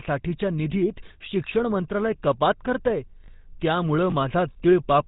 निधीत शिक्षण मंत्रालय कपात करतंय त्यामुळं माझा तिळपापड